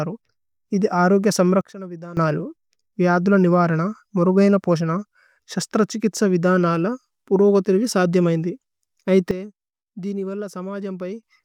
ഇതി അരോഗേ സമ്രക്ശന വിദനലു, വിഅദുല നിവരന, മോരുഗയന പോശന, ശസ്ത്രഛികിത്സ വിദനല, പുരോഗത്രിവി സധ്യ മൈന്ദി। ഐതേ, ദി നിവല്ല സമജമ്പൈ